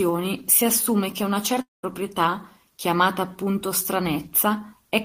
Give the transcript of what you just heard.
si assume che una certa proprietà, chiamata appunto stranezza, è